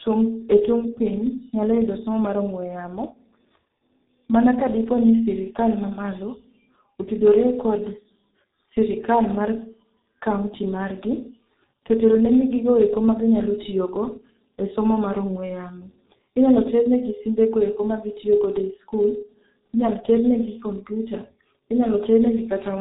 e tung' piny nyalo yudom somo mar ong'we yamo mana ka dipo ni sirikal mamalo otudore kod sirikal mar kaonti margi toteronegi gigoeko maginyalo tiyogo e somo mar ong'we yamo. Inyalo ternegi simbego eko magitiyogodo e i skul, inyalo ternegi kompiuta, inyalo ternegi kata